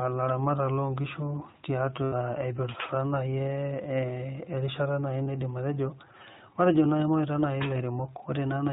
ilaramatak lonkishu terishata niindim atejo